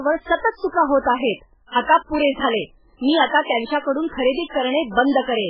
सतत चुका होत आहेत, आता पुरे झाले, मी आता त्यांच्याकडून खरेदी करणे बंद करेन.